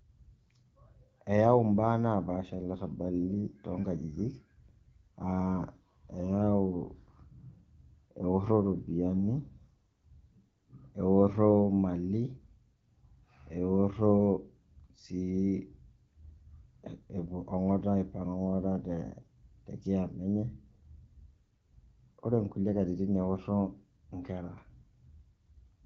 Eyau imbaa napaasha ilarrabali toonkajijik, eyau eworro ooropiyiani, eworro mali, ewuoro sii apang apuo ong'ata tekiama enye, newuoro sii inkera.